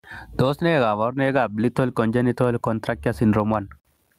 Tos nee koborunoikab Lethal congenital contracture syndrome 1?